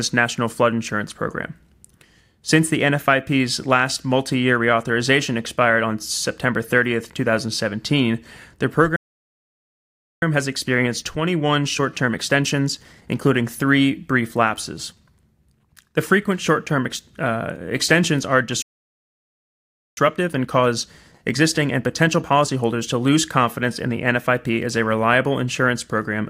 National Flood Insurance Program. Since the NFIP's last multi year reauthorization expired on September 30th, 2017, the program has experienced 21 short term extensions, including three brief lapses. The frequent short term ex- uh, extensions are disruptive and cause existing and potential policyholders to lose confidence in the NFIP as a reliable insurance program